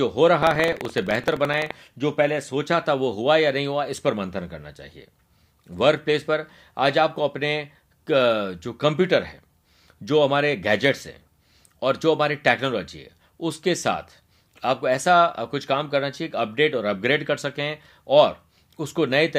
जो हो रहा है उसे बेहतर बनाएं जो पहले सोचा था वो हुआ या नहीं हुआ इस पर मंथन करना चाहिए वर्क प्लेस पर आज आपको अपने जो कंप्यूटर है जो हमारे गैजेट्स हैं और जो हमारी टेक्नोलॉजी है उसके साथ आपको ऐसा कुछ काम करना चाहिए कि अपडेट और अपग्रेड कर सकें और उसको नए